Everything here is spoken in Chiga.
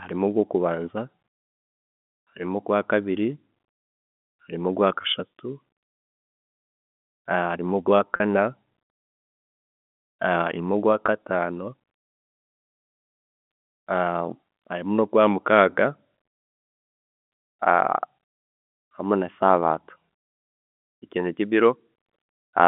harimu orwokubanza, harimu orwakabiri, harimu orwakashatu, harimu orwakana, harimu orwakataano, harimu orwamukaaga, hamwe na sabaato, ebyo nibyo biro